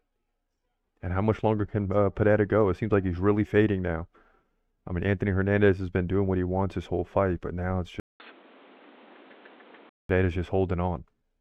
And how much longer can uh, go? It seems like he's really fading now. I mean, Anthony Hernandez has been doing what he wants his whole fight, but now it's just Pereira's just holding on